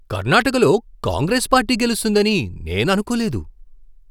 కర్ణాటకలో కాంగ్రెస్ పార్టీ గెలుస్తుందని నేను అనుకోలేదు.